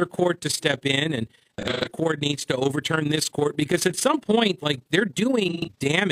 court to step in and that other court needs to overturn this court because at some point like they're doing